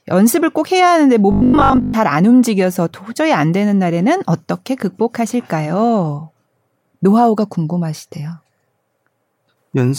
연습을 꼭 해야 하는데 몸도 마음도 잘 안 움직여서 도저히 안 되는 날에는 어떻게 극복하실까요? 노하우가 궁금하시대요. 연습을